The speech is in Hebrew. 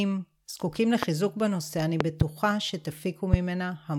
זקוקים לחיזוק בנושא, אני בטוחה שתפיקו ממנה